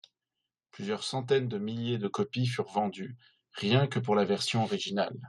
Plusieurs centaines de milliers de copies furent vendues, rien que pour la version originale.